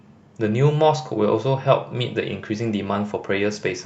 the new mosque will also help meet the increasing demand for prayer spaces